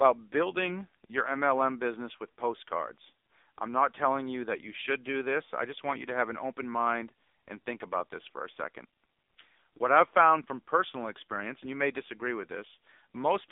about building your MLM business with postcards. I'm not telling you that you should do this. I just want you to have an open mind and think about this for a second. What I've found from personal experience, and you may disagree with this, most